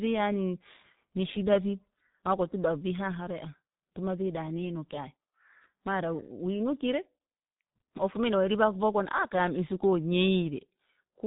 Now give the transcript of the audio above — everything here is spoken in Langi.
yaani, nishida vii, nawakatuba vi haha re aaha tuma vi da naninuke, mara winukire, wofumire nawerwi vivaku vokona aka isiko wanyeyire,